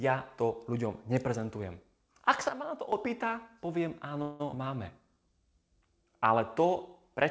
ja to ľuďom neprezentujem. Ak sa ma na to opýta, poviem áno, máme. Ale to, prečo